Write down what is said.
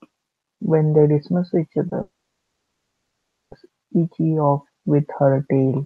When they dismiss each other, Ichy off with her tail.